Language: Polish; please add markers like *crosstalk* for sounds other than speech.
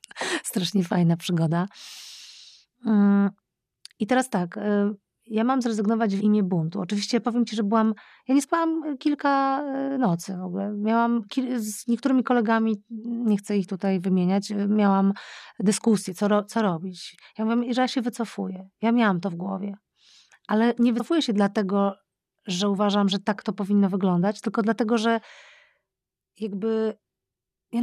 *laughs* strasznie fajna przygoda. Mm, I teraz tak, y, ja mam zrezygnować w imię buntu. Oczywiście powiem ci, że byłam, ja nie spałam kilka y, nocy w ogóle. Miałam z niektórymi kolegami, nie chcę ich tutaj wymieniać, y, miałam dyskusję, co, ro, co robić. Ja mówiłam, że ja się wycofuję. Ja miałam to w głowie. Ale nie wycofuję się dlatego, że uważam, że tak to powinno wyglądać, tylko dlatego, że jakby ja